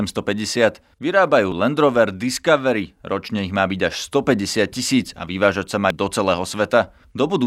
850. Vyrábajú Land Rover Discovery, ročne ich má byť až 150 tisíc a vyvážať sa majú do celého sveta. Do